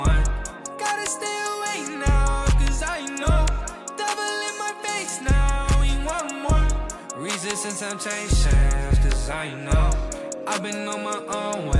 one Gotta stay away now, cause I know Double in my face now, We want more Resisting temptations, cause I know I've been on my own